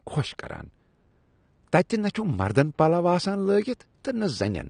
خۄش کران۔ تتہ چھ نہ مردن پلو آسان لٲگتھ تہٕ نہ زنٮ۪ن۔